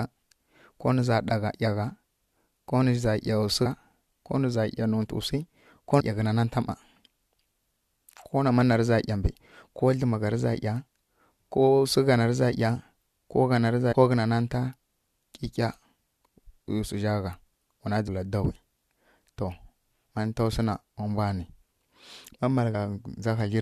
ko nǝza ˈyagha ko nǝza ˈya wsugha ko nǝza ˈya nonywu wsi ko nǝzamˈya ghena zi ko nama narǝza ˈya mbi ko dlǝmagha rǝza ˈya ko wsugha nare za ˈya ko gha narǝ za ko ghenazǝ narɨza ˈya kikya wi wsuzja gha wana sungula daui to manta wsu na wa mbwa nǝ ma malgha nzda haglirǝ